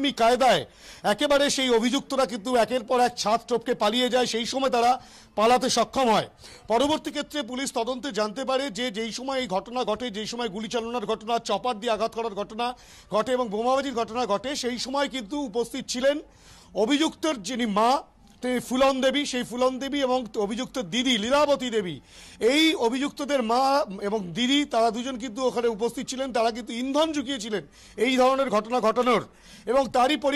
কায়দায় একেবারে সেই অভিযুক্তরা কিন্তু একের পর এক ছাদ টপকে পালিয়ে যায় সেই সময় তারা পালাতে সক্ষম হয় পরবর্তী ক্ষেত্রে পুলিশ তদন্তে জানতে পারে যে যেই সময় এই ঘটনা ঘটে যেই সময় গুলি চালনার ঘটনা চপার দিয়ে আঘাত করার ঘটনা ঘটে এবং বোমাবাজির ঘটনা ঘটে সেই সময় কিন্তু উপস্থিত ছিলেন অভিযুক্তের যিনি মা তিনি ফুলন দেবী সেই ফুলন দেবী এবং অভিযুক্ত দিদি লীলাবতী দেবী এই অভিযুক্তদের মা এবং দিদি তারা দুজন কিন্তু ওখানে উপস্থিত ছিলেন তারা কিন্তু ইন্ধন ঝুঁকিয়েছিলেন এই ধরনের ঘটনা ঘটানোর এবং তারই